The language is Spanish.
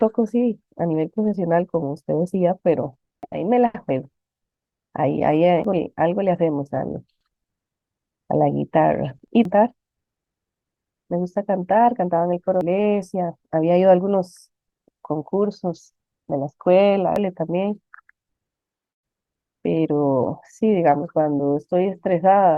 toco, sí, a nivel profesional, como usted decía, pero ahí me la juego, ahí, ahí eh, algo, le- algo le hacemos a la a la guitarra. Y cantar. Me gusta cantar, cantaba en el coro iglesia, había ido a algunos concursos de la escuela, cole también, pero sí, digamos, cuando estoy estresada